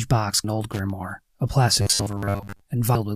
box an old grimoire, a plastic silver robe, and filled with